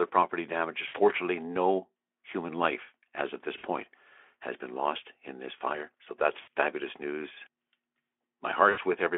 property damages. Fortunately, no human life as of this point has been lost in this fire. So that's fabulous news. My heart's with